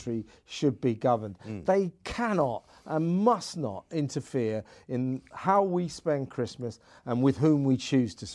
should be governed. Mm. They cannot and must not interfere in how we spend Christmas and with whom we choose to